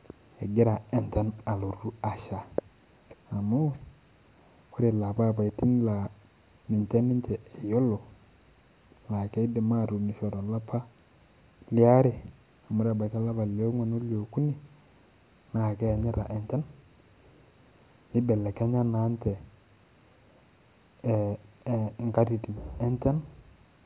egira enchan alotu asha amuu kore lapa ilapaitin laa ninche iyolo ajo eidim atuunisho te lapa leare mu eton ebaki ilapa le ongwan ole okuni, naa keanyita enchan neibelekenya naa ninche enkatitin enchan,